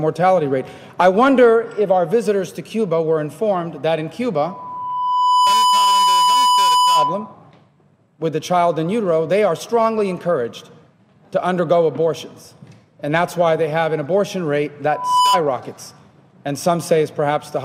mortality rate. I wonder if our visitors to Cuba were informed that in Cuba, anytime there is any sort of problem with the child in utero, they are strongly encouraged to undergo abortions. And that's why they have an abortion rate that skyrockets, and some say is perhaps the